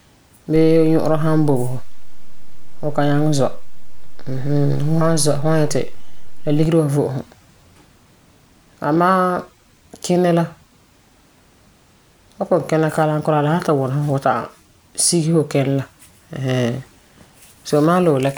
bee nyu'urɔ san bobe fu fu kan nyaŋɛ zɔ mm hmm. Fu san zɔ' fu wan ti nyɛ ti la ligera fu vo'osum. Amaa kinɛ la fu san kina kalam kuraa, la san ta ŋwuna fu, fu ta'am sigese fu kinɛ la ɛɛn. So mam wan loe la